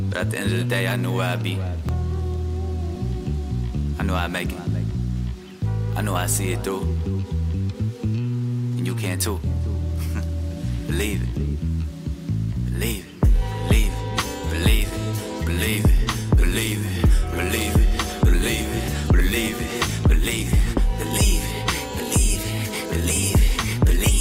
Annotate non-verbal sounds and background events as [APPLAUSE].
But at the end of the day, I knew where I'd be. I knew I'd make it. I know I see it through. And you can too. [LAUGHS] Believe it. believe it, believe it, believe it, believe